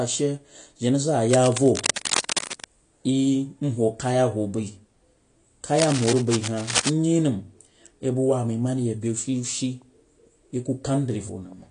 she, jana zaa yah vo yeh nwa kaya bai kenya nwauh rig bai hah nyeh nam yeh bang waa mai ma rig yah beshu she yeh ku kan drivo bnow mang,